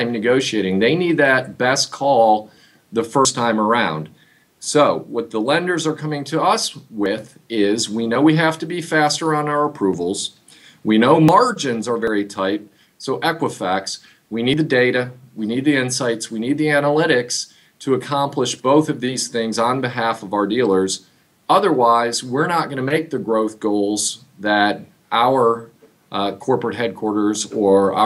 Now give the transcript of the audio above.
negotiating. They need that best call the first time around. So, what the lenders are coming to us with is we know we have to be faster on our approvals. We know margins are very tight. So, Equifax, we need the data, we need the insights, we need the analytics to accomplish both of these things on behalf of our dealers. Otherwise, we're not going to make the growth goals that our uh, corporate headquarters or our